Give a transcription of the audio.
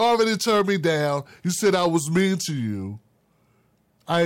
already turned me down. You said I was mean to you. I